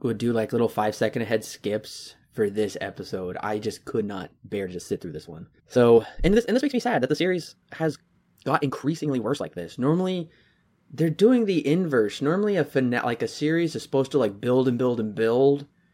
would do like little five second ahead skips for this episode. I just could not bear to just sit through this one. So, and this and this makes me sad that the series has got increasingly worse like this. Normally, they're doing the inverse. Normally, a fina- like a series is supposed to like build and build and build